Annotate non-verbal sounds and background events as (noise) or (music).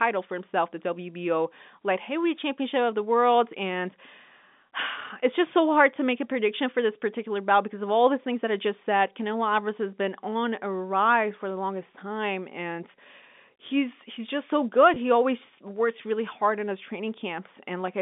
title for himself, the WBO Light Heavyweight Championship of the World. And (sighs) it's just so hard to make a prediction for this particular bout because of all the things that I just said. Canelo Alvarez has been on a rise for the longest time, and he's he's just so good. He always works really hard in his training camps. And like I